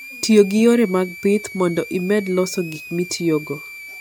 Ti gi yore mag pith mondo imed loso gik mitiyogo.